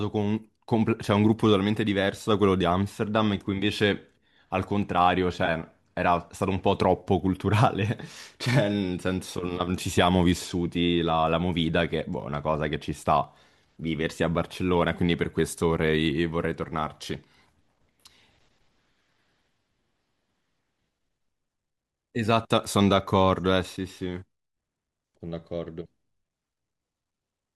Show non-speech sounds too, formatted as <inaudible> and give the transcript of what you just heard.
con, comple- cioè, un gruppo totalmente diverso da quello di Amsterdam, in cui invece, al contrario, cioè, era stato un po' troppo culturale, <laughs> cioè, nel senso, non ci siamo vissuti la, la movida, che boh, è una cosa che ci sta viversi a Barcellona, quindi per questo vorrei, vorrei tornarci. Esatto, sono d'accordo, eh, sì, sì, sono d'accordo.